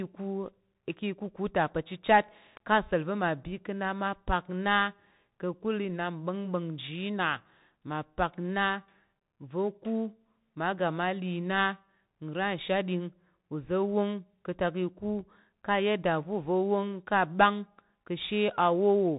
ikú ki ikuku ta pa̱ chichat ka̱ sa̱l va̱ mma bi ka̱ na mma pak na ka̱kul nnap mɓa̱ngɓa̱ng nji yi na mma pak na. Uva̱ kú mma ga mma li na nra nshatɗing uza̱ wong ka̱tak ikú ka yada va̱ uza̱ wong ka̱ aɓang ka̱she awo wo